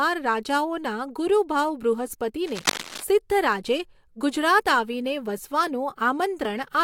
રાજાઓના ગુરૂ ભાવ બૃહસ્પતિને સિદ્ધરાજે ગુજરાત આવીને વસવાનું આમંત્રણ